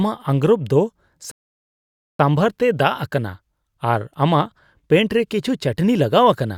ᱟᱢᱟᱜ ᱟᱸᱜᱨᱚᱯ ᱫᱚ ᱥᱟᱢᱵᱷᱟᱨ ᱛᱮ ᱫᱟᱜ ᱟᱠᱟᱱᱼᱟ ᱟᱨ ᱟᱢᱟᱜ ᱯᱮᱱᱴ ᱨᱮ ᱠᱤᱪᱷᱩ ᱪᱟᱹᱴᱱᱤ ᱞᱟᱜᱟᱣ ᱟᱠᱟᱱᱟ ᱾